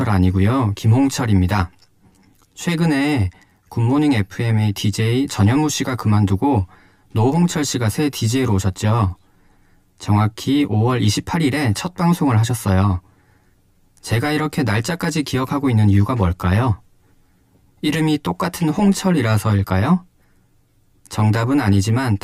아니고요. 김홍철입니다. 최근에 굿모닝 FM의 DJ 전현무 씨가 그만두고 노홍철 씨가 새 DJ로 오셨죠. 정확히 5월 28일에 첫 방송을 하셨어요. 제가 이렇게 날짜까지 기억하고 있는 이유가 뭘까요? 이름이 똑같은 홍철이라서일까요? 정답은 아니지만